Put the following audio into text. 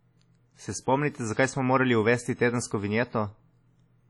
Se spomnite, zakaj smo morali uvesti tedensko vinjeto?